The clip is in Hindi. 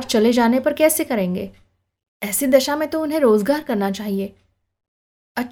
चले जाने पर कैसे करेंगे ऐसी दशा में तो उन्हें रोज़गार करना चाहिए